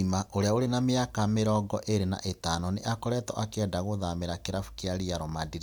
Neymar, ũrĩa ũrĩ na mĩaka mĩaka mĩrongo ĩĩri na ĩtano nĩ akoretwo akĩenda kuthamĩra kĩrabu kia Real Madrid.